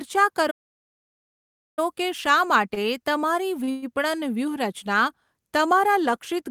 ચર્ચા કરો કે શા માટે તમારી વિપણન વ્યૂહરચના તમારા લક્ષિત